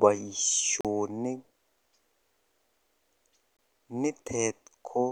boisionik nitet ko